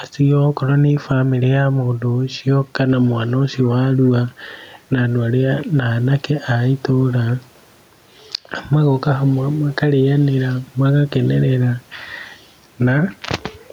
acio akorwo nĩ bamĩrĩ ya mũndũ ũcio kana mwana ũcio warua, na andũ arĩa na anake a itũra, magoka hamwe makarĩanĩra, magakenerera na